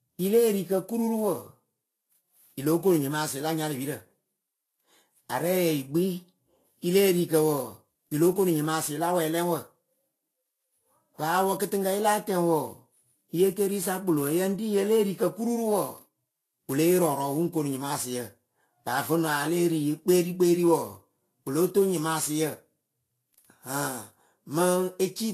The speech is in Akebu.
yɨ le erikǝ kururu wɔɔ yɨ lóo koonu nyɩmasɩ la nyarɨpirǝ Arɛɛyǝ yɨ kpi yɨ le erikǝ wɔɔ, yɨ lo koonu nyamasɩ la wɛlɛŋwǝ paa wǝ kɨtɨŋkǝ yɨ láa tɛŋ wɔɔ, yɩ ekerisa kpɨlo ǝyǝriŋyǝ le erikǝ kururu wɔɔ, wɨ lée yee rɔɔrɔwǝ wɨŋ koonu nyɩmasɩyǝ paa vǝnuŋ a lée ri yɩ kperi kperi wɔɔ, wɨ lóo toŋ nyɩmasɩyǝ ahaŋ mɨŋ